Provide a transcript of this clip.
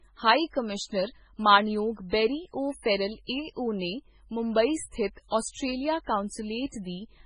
high commissioner ਮਾਣਯੋਗ Barry O Farrell A O ਨੇ ਮੁੰਬਈ ਸਥਿਤ ਆਸਟਰੇਲੀਆ ਕੌਂਸੂਲੇਟ ਦੀ